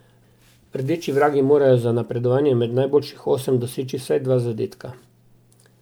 Rdeči vragi morajo za napredovanje med najboljših osem doseči vsaj dva zadetka.